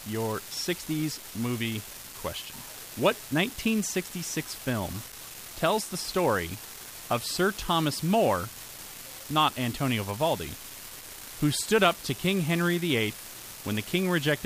your 60s movie question. What 1966 film tells the story of Sir Thomas More, not Antonio Vivaldi, who stood up to King Henry VIII when the king rejected